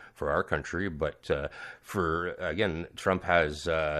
for our country. But uh, for again, Trump has uh,